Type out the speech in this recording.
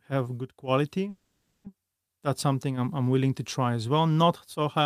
have good quality. That's something I'm, I'm willing to try as well. Not so high